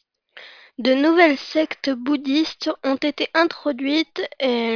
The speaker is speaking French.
De nouvelles sectes bouddhistes ont été introduites et